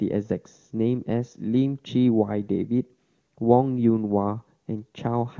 the exacts name as Lim Chee Wai David Wong Yoon Wah and Chao Hick